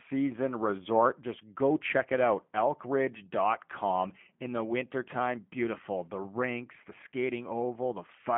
season resort. Just go check it out, elkridge.com. In the wintertime, beautiful. The rinks, the skating oval, the fire